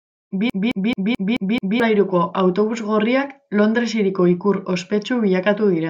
Bi solairuko autobus gorriak Londres hiriko ikur ospetsu bilakatu dira.